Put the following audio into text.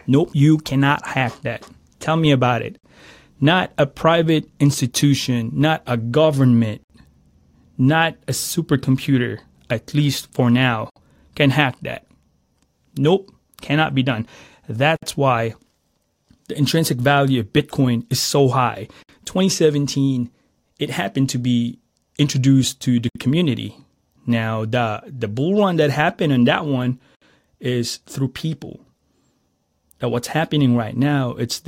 Nope, you cannot hack that. Tell me about it. Not a private institution, not a government, not a supercomputer, at least for now, can hack that. Nope, cannot be done. That's why the intrinsic value of Bitcoin is so high. 2017, it happened to be introduced to the community. Now, the, the bull run that happened on that one is through people that what's happening right now, it's the